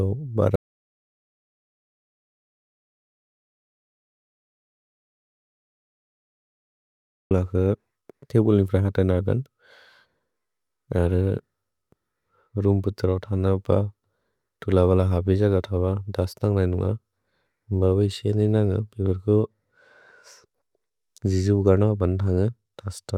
बरनन्ग्, जुलक तबुल् ने प्रए अतैगन्। रुम्पुत्रओ थननप, धुलवल हबिज धतव, दस्त नन्ग् लैनुन्ग। म्बवे इशे नन्ग, बिफुर्को जि जि उगर्नव पन्थन्ग, दस्त,